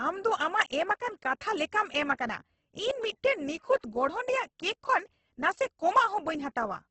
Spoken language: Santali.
ᱟᱢ ᱫᱚ ᱟᱢᱟᱜ ᱮᱢᱟᱠᱟᱱ ᱠᱟᱛᱷᱟ ᱞᱮᱠᱟᱢ ᱮᱢ ᱟᱠᱟᱱᱟ ᱾ ᱤᱧ ᱢᱤᱫᱴᱟᱝ ᱱᱤᱠᱷᱩᱛ ᱜᱚᱲᱦᱚᱱ ᱨᱮᱭᱟᱜ ᱠᱮᱠ ᱠᱷᱚᱱ ᱱᱟᱥᱮ ᱠᱚᱢᱟᱜ ᱦᱚ ᱵᱟᱹᱧ ᱦᱟᱛᱟᱣᱟ ᱾